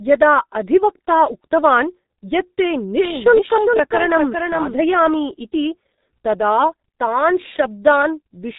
यदा अधिवक्ता उक्तवान् यत् ते निःशुल्कं प्रकरणं साधयामि इति तदा तान् शब्दान्